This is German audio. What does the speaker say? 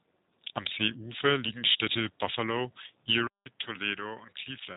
Am Seeufer liegen die Städte Buffalo, Erie, Toledo und Cleveland.